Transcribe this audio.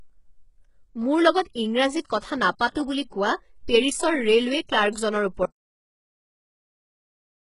মোৰ লগত ইংৰাজীত কথা নাপাতোঁ বুলি কোৱা পেৰিছৰ ৰে'লৱে' ক্লাৰ্কজনৰ ওপৰত